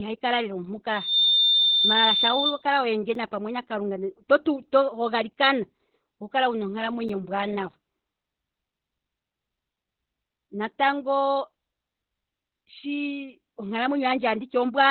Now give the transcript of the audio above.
iha hikala lela ompu ka, maala sha wakala weengena pamwe nakalunga to ho galikana, oho kala wuna onkalamwenyo ombwaanawa, natango shi anditi onkalamwenyo handje